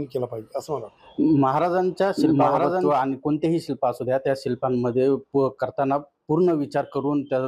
केला पाहिजे असं मला वाटतं महाराजांच्या शिल्पाबाबत किंवा आणि कोणतेही शिल्प असू द्या त्या शिल्पांमध्ये करताना पूर्ण विचार करून त्यात